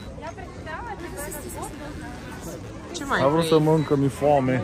Ce mai A vrut să mâncă, mi foame.